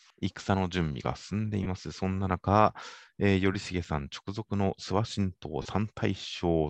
戦の準備が進んでいます。そんな中、えー、頼重さん直属の諏訪神党三大将